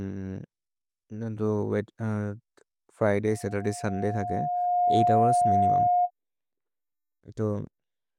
Friday, Saturday, Sunday थके आथ् hours minimum किन्तु